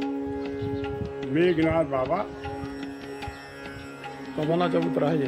मेघनाथ मेघनाथ बाबा तो कमला चबूतरा है ये